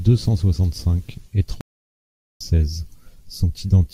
deux cent soixante-cinq et trois quatre-vingt-seize sont identiques.